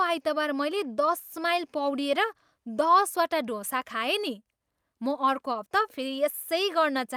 आइतबार मैले दस माइल पौडिएर दसवटा डोसा खाएँ नि। म अर्को हप्ता फेरि यसै गर्न